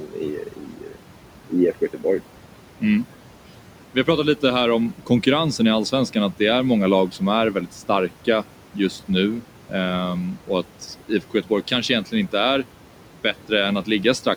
in i, i, i IFK Göteborg. Mm. Vi har pratat lite här om konkurrensen i allsvenskan, att det är många lag som är väldigt starka just nu ehm, och att IFK Göteborg kanske egentligen inte är bättre än att ligga strax